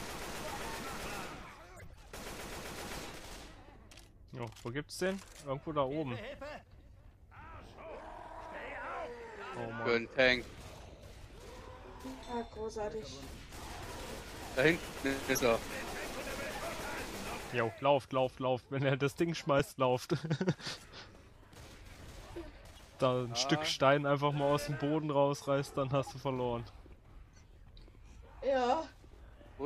Jo, wo gibt's den? Irgendwo da oben. Oh Mann. Für einen Tank. Ja, großartig. Da hinten ist er. Jo, lauft, lauft, lauft. Wenn er das Ding schmeißt, lauft. da ein ah. Stück Stein einfach mal aus dem Boden rausreißt, dann hast du verloren. Ja.